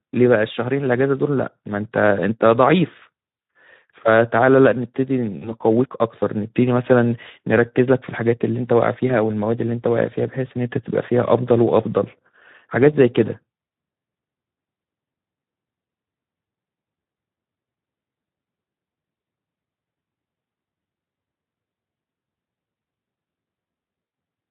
ليه بقى الشهرين الأجازة دول لأ ما أنت أنت ضعيف فتعالى لا نبتدي نقويك اكتر نبتدي مثلا نركز لك في الحاجات اللي انت واقع فيها او المواد اللي انت واقع فيها بحيث ان انت تبقى فيها افضل وافضل حاجات زي كده